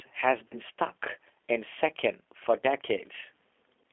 has been stuck in second for decades